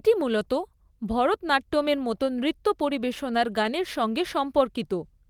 এটি মূলত ভরতনাট্যমের মতো নৃত্য পরিবেশনার গানের সঙ্গে সম্পর্কিত।